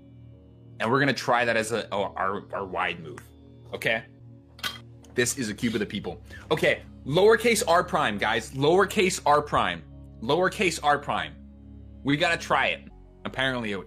And we're gonna try that as a oh, our our wide move. Okay. This is a cube of the people. Okay, lowercase r prime, guys. Lowercase r prime lowercase r prime. We gotta try it. Apparently, it,